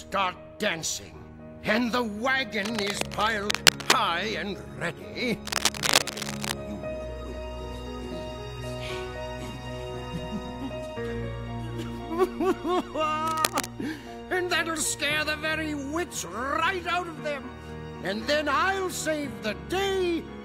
start dancing, and the wagon is piled high and ready, Ned, you and that'll scare the very wits right out of them. And then I'll save the day